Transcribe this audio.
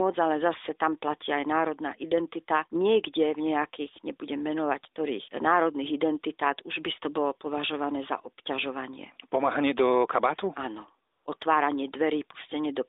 pomôcť, ale zase tam platí aj národná identita. Niekde v nejakých, nebudem menovať ktorých, národných identitát už by to bolo považované za obťažovanie. Pomáhanie do kabátu? Áno otváranie dverí, pustenie